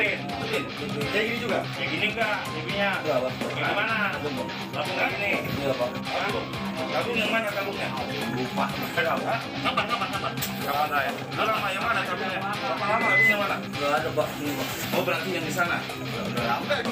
Sebutin. Kayak gini juga. Kayak gini enggak tv Enggak, Pak. Yang mana? Lambung kan ini. Iya, Pak. Lambung. Lambung yang mana lambungnya? Lupa. Kenapa? apa Kenapa? apa Kenapa? apa yang mana ya? Lama mana? ada, Pak. Ini, Pak. Oh berarti yang di sana? Enggak,